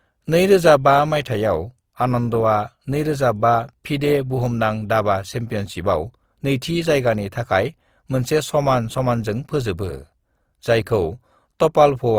"2005 माइथायाव, आनन्दआ 2005 फिडे बुहुमनां दाबा चेपियनशिपयाव नैथि जायगानि थाखाय मोनसे समान-समानजों फोजोबो, जायखौ टपालभआ